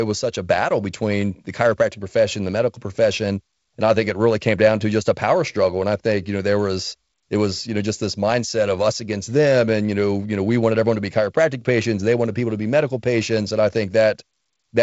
it was such a battle between the chiropractic profession, the medical profession. And I think it really came down to just a power struggle. And I think, you know, there was, it was you know just this mindset of us against them and you know you know we wanted everyone to be chiropractic patients they wanted people to be medical patients and i think that